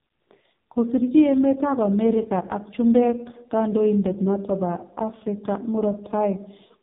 kosirchi emet ab America ak Chumbek knadoindet noton bo Africa murot tai